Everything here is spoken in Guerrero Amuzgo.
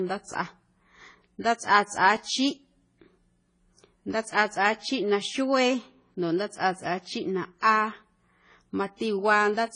ndaatsꞌa, ndaatsꞌa tsꞌaachiꞌ, ndaatsꞌa tsꞌaachiꞌ na xuee ndoꞌ ndaatsꞌa tsꞌaachiꞌ na ꞌaa mati waa ndaatsꞌa